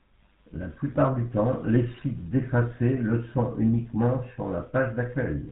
La plupart du temps, les sites défacés le sont uniquement sur la page d'accueil.